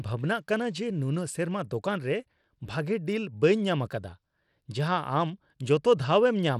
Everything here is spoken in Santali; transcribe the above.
ᱵᱷᱟᱵᱽᱱᱟᱜ ᱠᱟᱱᱟ ᱡᱮ ᱱᱩᱱᱟᱹᱜ ᱥᱮᱨᱢᱟ ᱫᱳᱠᱟᱱ ᱨᱮ ᱵᱷᱟᱜᱮ ᱰᱤᱞ ᱵᱟᱹᱧ ᱧᱟᱢ ᱟᱠᱟᱫᱟ ᱡᱟᱦᱟᱸ ᱟᱢ ᱡᱚᱛᱚ ᱫᱷᱟᱣ ᱮᱢ ᱧᱟᱢᱼᱟ